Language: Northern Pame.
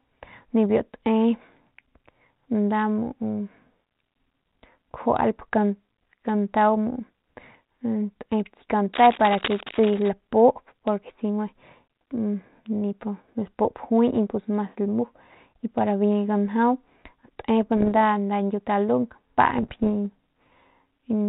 nibiu te nda muu kjualp kantau tep ki kante para ke kiy lapup porque si me nip lapup juay y pus mas lamu y biu ganjau te nda ñkiutalung pañ pik